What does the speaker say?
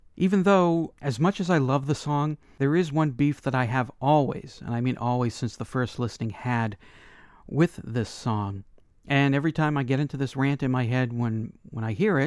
Even though, as much as I love the song, there is one beef that I have always, and I mean always since the first listening, had with this song. And every time I get into this rant in my head when, when I hear it,